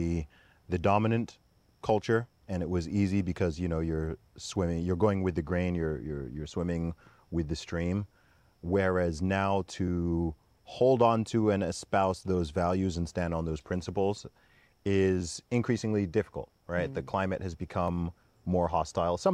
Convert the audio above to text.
the the dominant culture, and it was easy because you know you're swimming, you're going with the grain, you're you're you're swimming with the stream. Whereas now to hold on to and espouse those values and stand on those principles is increasingly difficult. Right, mm. the climate has become more hostile, some